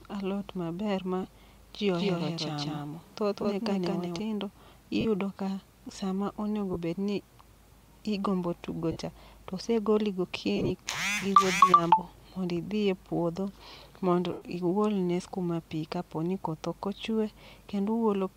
alot maber ma ji ohero chamo. Thothne ka ne watindo, iyudo ka sama onegobedni igombo tugo cha, osegoli gokinyi gi godhiambo mondi dhi e puodho. Mondo i uolne skuma pi kaponi koth oko chwe, kendu olo